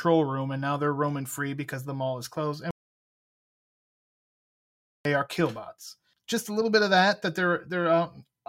room and now they're roaming free because the mall is closed. And they are killbots. Just a little bit of that that they're they're out